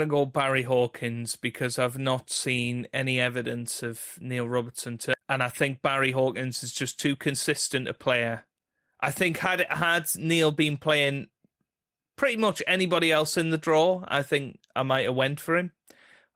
go Barry Hawkins because I've not seen any evidence of Neil Robertson turning And I think Barry Hawkins is just too consistent a player. I think had had Neil been playing pretty much anybody else in the draw, I think I might have went for him.